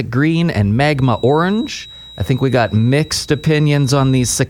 green and magma orange. I think we got mixed opinions on these